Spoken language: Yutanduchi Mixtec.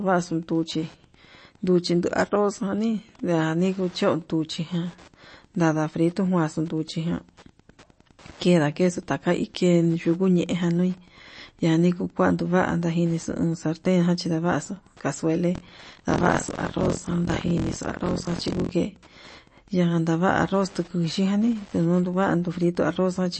ndavaxu nruchí nduchi no arroz ndani ndani kuchon nduchí, na'a nada frito naxuu nduchí ña'a keda queso takan iin yuu kuñeja nui yaniku vee tukuanta minixu saltenjan kundavaxu casuele ndavaxu arroz ján tajini arrozjan chikukue chajan arroz tukuxhani ninuvandu frito arroz ján